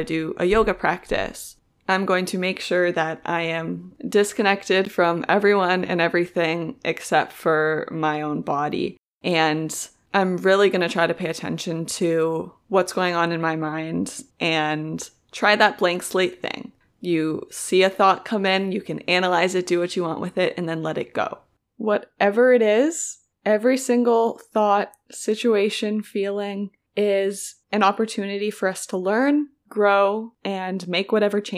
do a yoga practice, I'm going to make sure that I am disconnected from everyone and everything except for my own body. And I'm really going to try to pay attention to what's going on in my mind and try that blank slate thing. You see a thought come in, you can analyze it, do what you want with it, and then let it go. Whatever it is, every single thought, situation, feeling is an opportunity for us to learn grow and make whatever